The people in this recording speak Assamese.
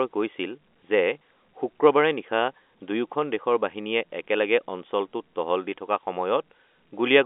কৈছিল যে শুক্ৰবাৰে নিশা দুয়োখন দেশৰ বাহিনীয়ে একেলগে অঞ্চলটোত টহল দি থকা সময়ত গুলীয়াগুলি